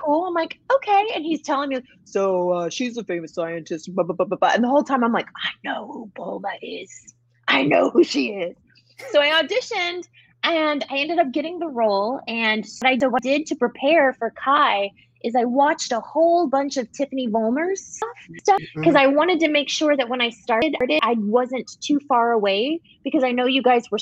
cool. I'm like, "Okay," and he's telling me, "So uh, she's a famous scientist." Blah, blah, blah, blah, blah. And the whole time I'm like, "I know who Bulma is. I know who she is." So I auditioned and I ended up getting the role. And so, what I did to prepare for Kai is I watched a whole bunch of Tiffany Vollmer's stuff because mm-hmm. I wanted to make sure that when I started, I wasn't too far away because I know you guys were